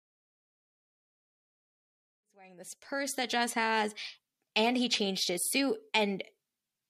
deodorant under both arms and he's wearing this purse that Jess has and he changed his suit. And